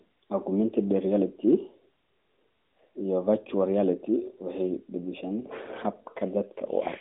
augmented reality , iyo virtual reality waxay beddesheen habka dadka u